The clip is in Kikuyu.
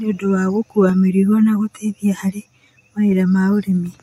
nĩ ũndũ wa gũkuua mĩrigo na gũteithia harĩ mawĩra ma ũrĩmi.